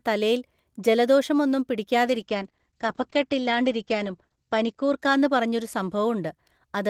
തലേല് ജലദോഷൊന്നും പിടിക്കാതിരിക്കാന്‍ കഫക്കെട്ടില്ലാണ്ടിരിക്കാനും പനിക്കൂർക്കാന്നു പറഞ്ഞൊരു സംഭവുണ്ട് അത്